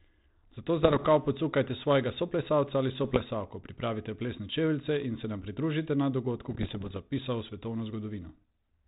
Zato za rokav pocukajte svojega soplesalca ali soplesalko, pripravite plesne čeveljce in se nam pridružite na dogodku, ki se bo zapisal v svetovno zgodovino!